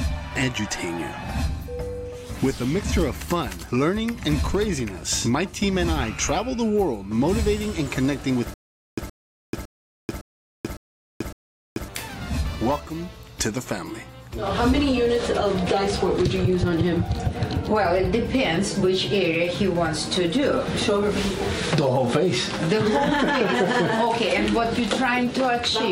edutain you. With a mixture of fun, learning, and craziness, my team and I travel the world motivating and connecting with Welcome to the family. So how many units of Dysport would you use on him? Well, it depends which area he wants to do. Shoulder. The whole face. The whole face. okay, and what you're trying to achieve,